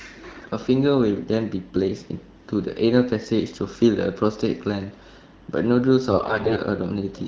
A finger will then be placed into the anal passage to feel the prostate gland but nodules or other abnormalities